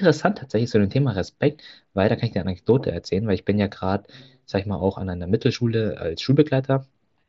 interessant tatsächlich zu dem Thema Respekt, weil da kann ich dir eine Anekdote erzählen, weil ich bin ja gerade, sag ich mal, auch an einer Mittelschule als Schulbegleiter